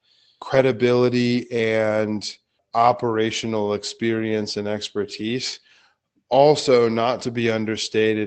credibility and operational experience and expertise. Also, not to be understated,